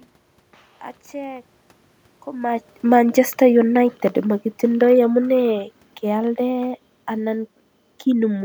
Achek ko Manchester United, makitindoi amune kealde anan kinumu